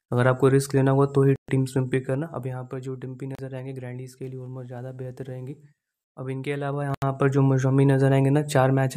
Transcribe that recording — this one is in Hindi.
अगर आपको रिस्क लेना होगा तो ही टीम्स में पिक करना अब यहाँ पर जो डिम्पी नजर आएंगे ग्रैंडीज के लिए और ज़्यादा बेहतर रहेंगी अब इनके अलावा यहाँ पर जो मौसमी नज़र आएंगे ना चार मैचेस